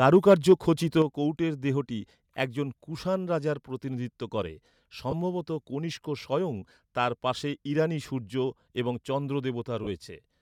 কারুকার্য খোচিত কৌটের দেহটি একজন কুশান রাজার প্রতিনিধিত্ব করে, সম্ভবত কনিষ্ক স্বয়ং, তার পাশে ইরানী সূর্য এবং চন্দ্র দেবতা রয়েছে।